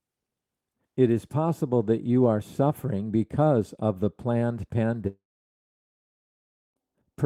It is possible that you are suffering because of the planned pandemic